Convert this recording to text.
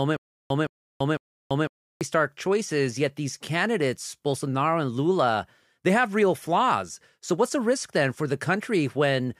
stark choices, yet these candidates, Bolsonaro and Lula, they have real flaws. So what's the risk then for the country when